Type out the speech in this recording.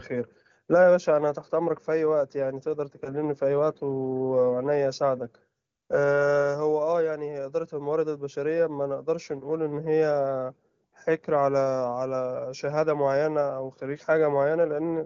بخير لا يا باشا انا تحت امرك في اي وقت يعني تقدر تكلمني في اي وقت و- وعينيا اساعدك آه هو اه يعني اداره الموارد البشريه ما نقدرش نقول ان هي حكر على على شهاده معينه او خريج حاجه معينه لان